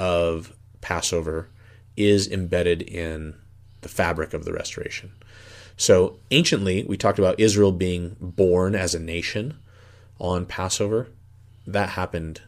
of Passover is embedded in the fabric of the restoration. So anciently, we talked about Israel being born as a nation on Passover. That happened